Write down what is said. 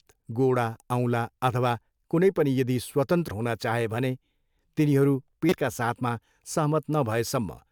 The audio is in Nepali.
गोडा औँला अथवा कुनै पनि यदि स्वतन्त्र हुन चाहे भने तिनीहरू पेटका साथमा सहमत नभएसम्म